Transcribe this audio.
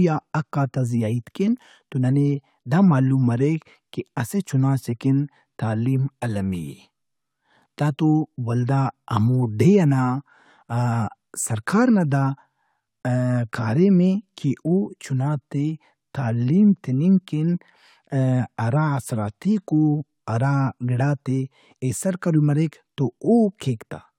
حقات آ زیا ہیت کین تو ننے دا معلوم مریک کہ اسہ چنا سے کن تعلیم المی اے۔ دا تو ولدا ہمو ڈیھ ئنا سرکار نا کاریم اے کہ او چنات ئے تعلیم تننگ کن آ- ہرا آسراتیک او، ہرا گڑاتے ئے ایسرکروئی مریک تو او کیک تا۔